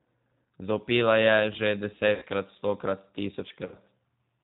Zavpila je že desetkrat, stokrat, tisočkrat.